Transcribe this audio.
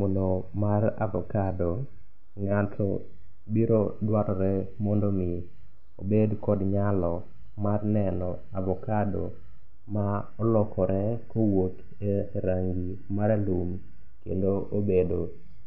olemono mar avokado, ng'ato biro dwarore mondo omi obed kod nyalo mar neno avokado ma olokore kowuok e rangi maralum kendo obedo